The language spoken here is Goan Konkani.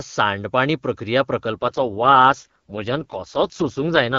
सांडपाणी प्रक्रिया प्रकल्पाचो वास म्हज्यान कसोच सोसूंक जायना.